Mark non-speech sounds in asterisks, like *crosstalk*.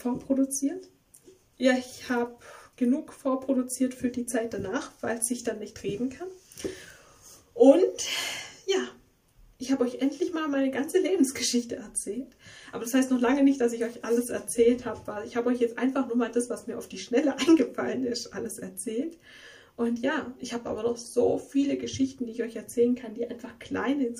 vorproduziert. Ja, ich habe genug vorproduziert für die Zeit danach, falls ich dann nicht reden kann. Und ich habe euch endlich mal meine ganze Lebensgeschichte erzählt. Aber das heißt noch lange nicht, dass ich euch alles erzählt habe, weil ich habe euch jetzt einfach nur mal das, was mir auf die Schnelle *laughs* eingefallen ist, alles erzählt. Und ja, ich habe aber noch so viele Geschichten, die ich euch erzählen kann, die einfach kleine,